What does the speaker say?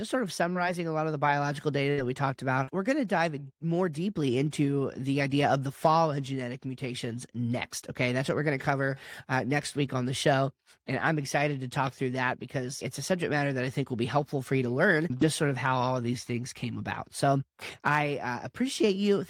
Just sort of summarizing a lot of the biological data that we talked about. We're going to dive more deeply into the idea of the fall and genetic mutations next. Okay, that's what we're going to cover uh, next week on the show. And I'm excited to talk through that because it's a subject matter that I think will be helpful for you to learn just sort of how all of these things came about. So I uh, appreciate you.